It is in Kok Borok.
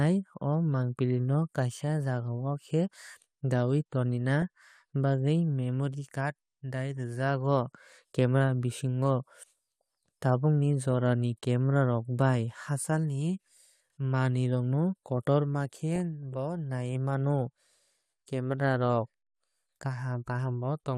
O mangpili no kaaisa jajao khe daui tonina bagwui memory card daui rwjago camera bisingo. Tabuk ni jora ni camera rok bai hachal ni manwui no kotor ma khe nai mano. Camera rok kaham kaham bo